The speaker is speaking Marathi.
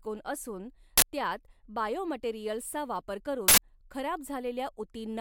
असून त्यात बायोमटेरिअल्सचा वापर करून खराब झालेल्या ऊतींना